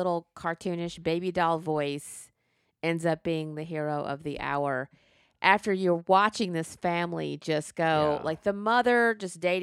little cartoonish baby doll voice, ends up being the hero of the hour. After you're watching this family just go, yeah. like the mother just dating